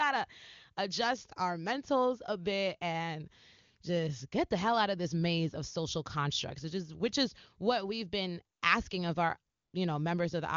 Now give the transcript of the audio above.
gotta adjust our mentals a bit and just get the hell out of this maze of social constructs, which is which is what we've been asking of our, you know, members of the